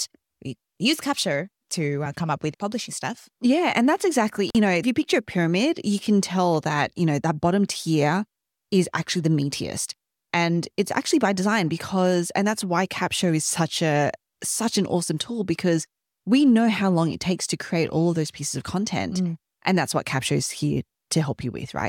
we use Capsho to uh, come up with publishing stuff. Yeah. And that's exactly, you know, if you picture a pyramid, you can tell that, you know, that bottom tier is actually the meatiest. And it's actually by design because, and that's why Capsho is such a, such an awesome tool because we know how long it takes to create all of those pieces of content. Mm. And that's what Capsho is here to help you with, right?